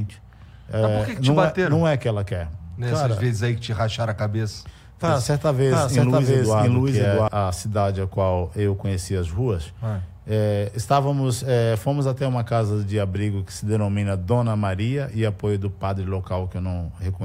Mas é, por que, que te eh, não é, bateram? É, não é que ela quer. Nessas Cara, vezes aí que te racharam a cabeça. Cara, certa vez em Luiz Eduardo, que é a cidade a qual eu conheci as ruas, é. É, estávamos, é, fomos até uma casa de abrigo que se denomina Dona Maria e apoio do padre local, que eu não